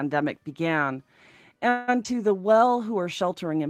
pandemic began, and to the well who are sheltering in